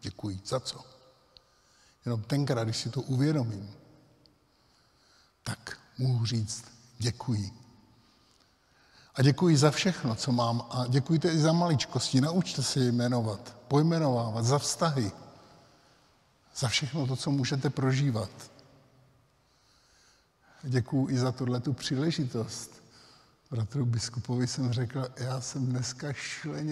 Děkuji. Za co? Jenom tenkrát, když si to uvědomím, tak můžu říct děkuji. A děkuji za všechno, co mám. A děkujte i za maličkosti. Naučte se je jmenovat, pojmenovávat, za vztahy, za všechno to, co můžete prožívat. Děkuji i za tuhle tu příležitost. Bratru biskupovi jsem řekl, já jsem dneska šleně